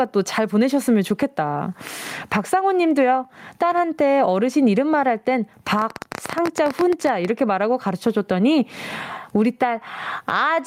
또 잘 보내셨으면 좋겠다. 박상호 님도요, 딸한테 어르신 이름 말할 땐 박, 상자, 훈자 이렇게 말하고 가르쳐 줬더니 우리 딸, 아자,